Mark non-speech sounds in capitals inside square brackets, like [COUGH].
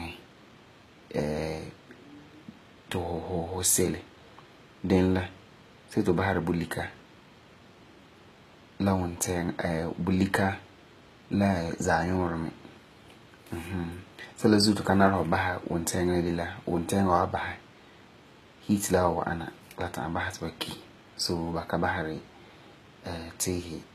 se'em bala. Sɛla zuo ti fu ka nara wuntɛɛŋa la de la wuntɛɛŋa fu wa basɛ heat la was wa'ana la ta'am basɛ ti ba ki. So, ba ka baseri [HESITATION] tiisi